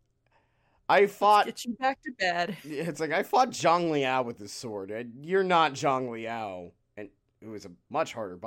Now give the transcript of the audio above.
I fought. Let's get you back to bed. It's like I fought Zhang Liao with this sword. You're not Zhang Liao it was a much harder